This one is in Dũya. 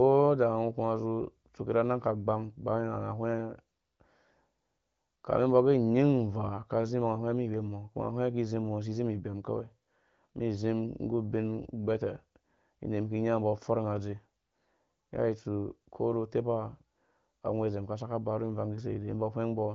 uko uda umbɔ akunga atsuke ra anang aka gbang, agbange unga ahwenga ukami umbɔ age uning, uvaa aka azim ahwenga umum iwem kuma ahwenga oizizimum umɔ isi izimum ibɛm kawai umum izim nggu ubin ugbɛtɛ inda iki inyambɔ afɔrnga akuã adze nggea itsu uko ru utepa, angwɛ dzem aka asaka abaru umum ivang ikisei on umbɔ ahwengmbɔ